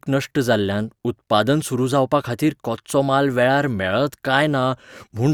नश्ट जाल्ल्यान उत्पादन सुरू जावपाखातीर कच्चो माल वेळार मेळत काय ना म्हूण